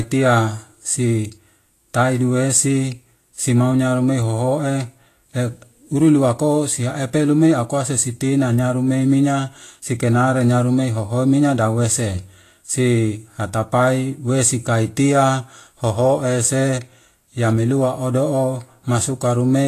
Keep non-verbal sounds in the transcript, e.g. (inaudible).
kaitia si tai duesi, si maunya rumi hoho'e. (hesitation) uruluwako siha epe lumei akwa sesitina nya rumei minya si kenare nya rumei hoho minya dawese si hatapai we sikaitia hoho ese yamilua odo'o masuka rumei